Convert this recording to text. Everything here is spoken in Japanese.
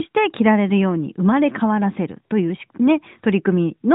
して着られるように生まれ変わらせるというね、取り組みの